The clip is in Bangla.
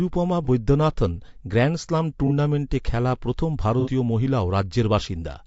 নিরুপমা বৈদ্যনাথন, গ্র্যান্ড স্ল্যাম টুর্নামেন্টে খেলা প্রথম ভারতীয় মহিলাও রাজ্যের বাসিন্দা।